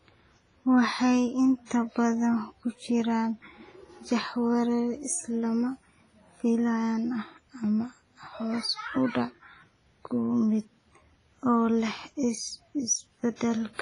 Waxay inta badan ku jiraan jahawareer si lama filaan ah ama hoos u dhac ku yimid oo leh isbeddelka